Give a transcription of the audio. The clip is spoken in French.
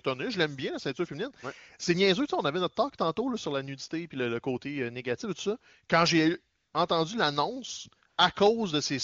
retourner Je l'aime bien, la ceinture féminine. C'est niaiseux, on avait notre talk tantôt sur la nudité Et le, côté euh, négatif de tout ça. Quand j'ai entendu l'annonce à cause de ces